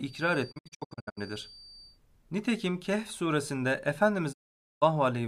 ikrar etmek çok önemlidir. Nitekim Kehf suresinde Efendimiz'e sallallahu aleyhi